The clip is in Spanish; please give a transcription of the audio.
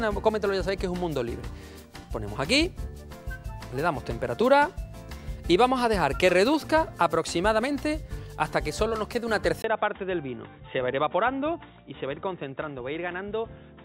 cómetelo, ya sabéis que es un mundo libre. Ponemos aquí, le damos temperatura y vamos a dejar que reduzca aproximadamente hasta que solo nos quede una tercera parte del vino. Se va a ir evaporando y se va a ir concentrando, va a ir ganando